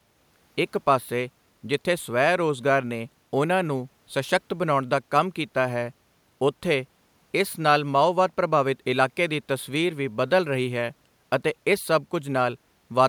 ਇੱਕ ਪਾਸੇ ਜਿੱਥੇ ਸਵੈ ਰੋਜ਼ਗਾਰ ਨੇ ਉਨ੍ਹਾਂ ਨੂੰ ਸਸ਼ਕਤ ਬਣਾਉਣ ਦਾ ਕੰਮ ਕੀਤਾ ਹੈ, ਉੱਥੇ ਇਸ ਨਾਲ ਮਾਓਵਾਦ ਪ੍ਰਭਾਵਿਤ ਇਲਾਕੇ ਦੀ ਤਸਵੀਰ ਵੀ ਬਦਲ ਰਹੀ ਹੈ ਅਤੇ ਇਸ ਸਭ ਕੁਝ ਨਾਲ